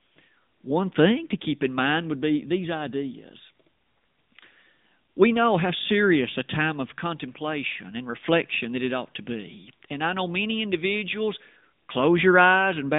One thing to keep in mind would be these ideas. We know how serious a time of contemplation and reflection that it ought to be. And I know many individuals close your eyes and bow